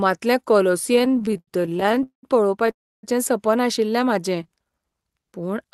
रोमांतलें Colosseum भितरल्यान पळोवपाचें सपन आशिल्लें म्हाजें, पूण